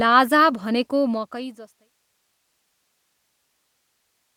लाजा भनेको मकै जस्तै सुकेको चामल वा जौ